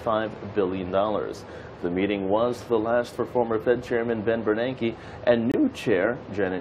billion. The meeting was the last for former Fed Chairman Ben Bernanke, and new chair Janet